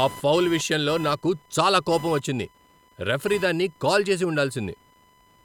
ఆ ఫౌల్ విషయంలో నాకు చాలా కోపం వచ్చింది! రిఫరీ దాన్ని కాల్ చేసి ఉండాల్సింది.